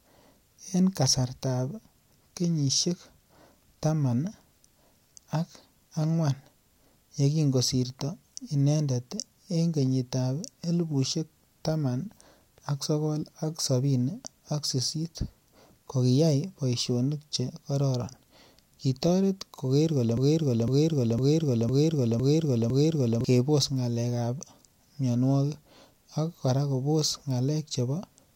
en kasartab kenyisiek taman ak ang'uan yekingosirta inendet en kenyitab elibusiek taman ak sokol ak sabini ak sisit. Kokiyai boisionik chekororon. Kitoret koker kole kebos ng'alekab miannuagik akobos ng'alek chebo